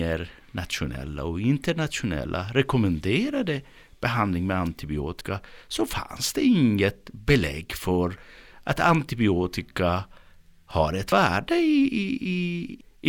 nationella och internationella, rekommenderade behandling med antibiotika så fanns det inget belägg för att antibiotika har ett värde i, i, i, i